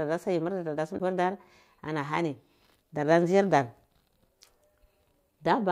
dardar da ana hani darda ndzai dar dabba